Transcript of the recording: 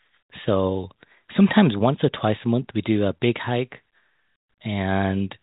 So sometimes once or twice a month we do a big hike, and